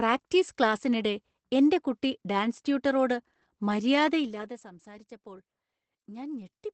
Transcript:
Practice ക്ലാസ്സിനിടെ എന്‍റെ കുട്ടി ഡാൻസ് ട്യൂട്ടറോട് മര്യാദയില്ലാതെ സംസാരിച്ചപ്പോൾ ഞാൻ ഞെട്ടിപ്പോയി.